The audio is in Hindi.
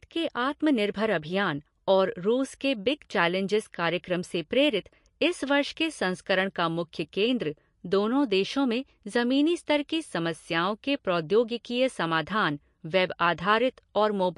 के आत्मनिर्भर अभियान और रूस के बिग चैलेंजिज़ कार्यक्रम से प्रेरित इस वर्ष के संस्करण का मुख्य केन्द्र दोनों देशों में ज़मीनी स्तर की समस्याओं के प्रौद्योगिकीय समाधान, वेबआधारित और